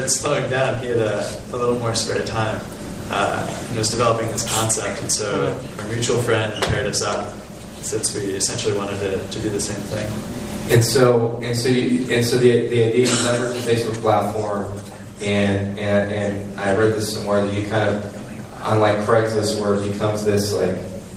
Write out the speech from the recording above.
slowing down. He had a, a little more spare time uh, and was developing this concept. And so our mutual friend paired us up since we essentially wanted to, to do the same thing. And so and so you, and so the the idea you leverage the Facebook platform and and and I read this somewhere that you kind of unlike Craigslist where it becomes this like